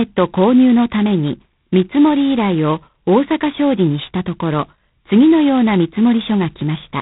ット購入のために見積もり依頼を大阪商事にしたところ次のような見積書が来ました